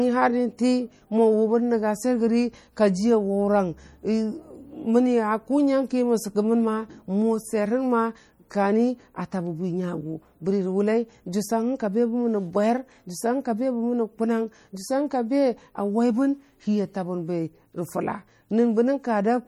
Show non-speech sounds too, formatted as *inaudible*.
harni tii mo wʊbən nənga swe gəri kajia waʊrang "ə" məni a kʊ nyanke mən sʊgʊmən *unintelligible* mʊwa swern *unintelligible* gani atabə bwi nyagʊ bəri rə wʊlai jʊsang ka ba bəmən bwer, jʊsung ka be bəmən nə kʊnang jʊsung ka bə a waibən hi a tabənbe rə fʊla nən bənə kada